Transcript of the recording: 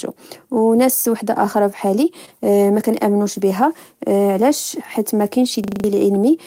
وناس وحدة اخرى فحالي مامنوش بيها علاش؟ حيت ماكاينش شي دليل علمي